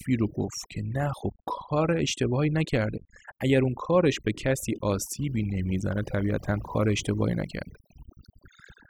رو گفت که نه خب کار اشتباهی نکرده اگر اون کارش به کسی آسیبی نمیزنه طبیعتا کار اشتباهی نکرده